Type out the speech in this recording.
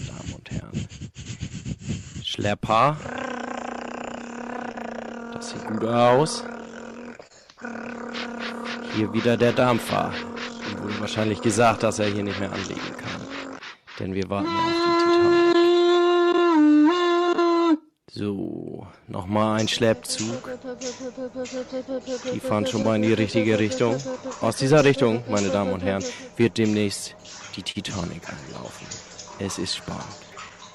Damen und Herren. Schlepper. Sieht gut aus. Hier wieder der Dampfer. Ihm wurde wahrscheinlich gesagt, dass er hier nicht mehr anlegen kann. Denn wir warten ja auf die Titanic. So, nochmal ein Schleppzug. Die fahren schon mal in die richtige Richtung. Aus dieser Richtung, meine Damen und Herren, wird demnächst die Titanic einlaufen. Es ist spannend.